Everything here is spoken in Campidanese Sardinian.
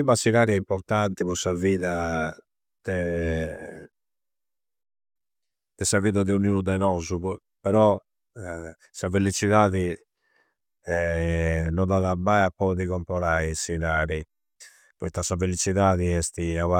mimma s'inari è importanti po sa vida de. De sa vida de ognunu de nosu po, però sa felliccidadi non d'ada mai a podi comporai s'inari, poitta sa felliccidadi esti